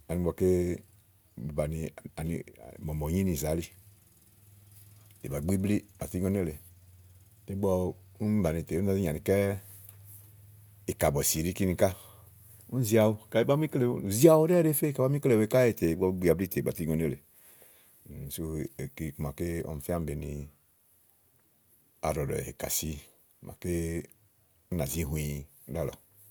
ani ígbɔké bu bàni ani mɔ̀mɔ̀ nyì nìza elí tè bà gbí blí bà tú nyo nélèe ígbɔ úni bàni tè ù nàá zi nyì anikɛ́ɛ́ íkabɔ̀sì íɖí kíni ká úni zi awu kayi bá mu íkle wèe, ù zi awu ɖɛ́ɛ́ ɖèé fe kayi bà mu ikle wèe ká ígbɔ bu gbià blíí tè bà tú nyo nélèe kínì sú iku màa ɔmi fía ni be ni aɖɔ̀ɖɔ̀ ìkàsi màaké ú nà zi hũĩ ɖálɔ̀ɔ.